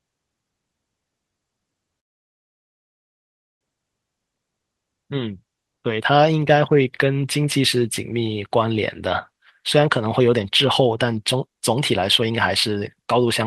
嗯，对，它应该会跟经济是紧密关联的，虽然可能会有点滞后，但总总体来说应该还是高度相